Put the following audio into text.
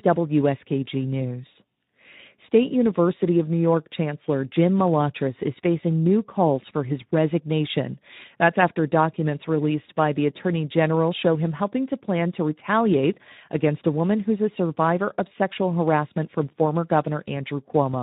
WSKG News. State University of New York Chancellor Jim Malatras is facing new calls for his resignation. That's after documents released by the Attorney General show him helping to plan to retaliate against a woman who's a survivor of sexual harassment from former Governor Andrew Cuomo.